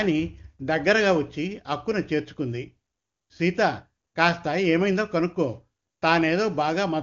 అని దగ్గరగా వచ్చి అక్కున చేర్చుకుంది సీత కాస్త ఏమైందో కనుక్కో తానేదో బాగా